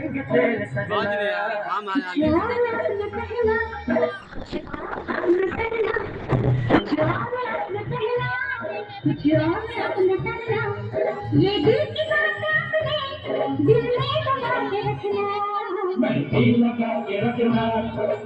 तेरे सजना यार अपने कहना कुछ और अपने करना कुछ और अपने कहना कुछ और अपने करना ये दिल की बात अपने दिल में लगा के रखना मेहंदी लगा के रखना